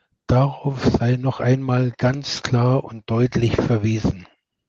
Darauf sei noch einmal ganz klar und deutlich verwiesen.